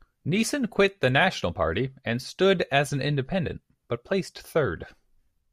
Neeson quit the National Party and stood as an independent, but placed third.